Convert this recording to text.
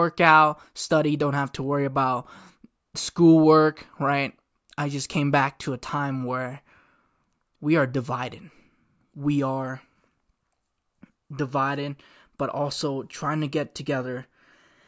work out, study, don't have to worry about schoolwork, right? I just came back to a time where we are divided. We are divided, but also trying to get together